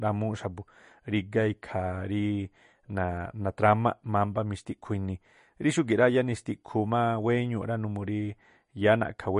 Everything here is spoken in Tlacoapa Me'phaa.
rámúúꞌ xa̱bu̱, rígá ikhaa ríí natrámá mámbá mixtiꞌkhu inii. Rí xúgi̱ rá yáá nixtikhu má wéñuu rá numuu rí yáá na̱ꞌkha̱